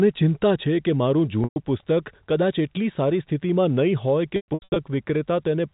ચિંતા છે કે મારું જૂનું પુસ્તક કદાચ એટલી સારી સ્થિતિમાં નહીં હોય કે પુસ્તક વિક્રેતા તેને